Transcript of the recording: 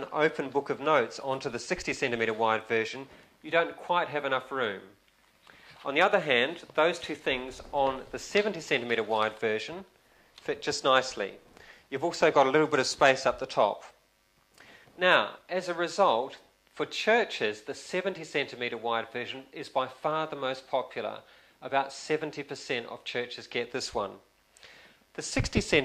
open book of notes onto the 60 centimetre wide version, you don't quite have enough room. On the other hand, those two things on the 70 centimetre wide version fit just nicely. You've also got a little bit of space up the top. Now, as a result, for churches, the 70 centimetre wide version is by far the most popular. About 70% of churches get this one. The 60 centimetre